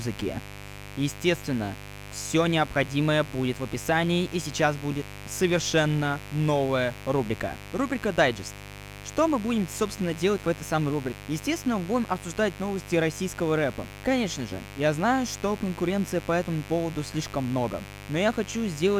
Естественно, все необходимое будет в описании, и сейчас будет совершенно новая рубрика. Рубрика «Дайджест». Что мы будем, собственно, делать в этой самой рубрике? Естественно, мы будем обсуждать новости российского рэпа. Конечно же, я знаю, что конкуренции по этому поводу слишком много. Но я хочу сделать